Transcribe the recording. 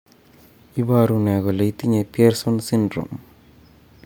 iporu ne kole itinye Pierson syndrome?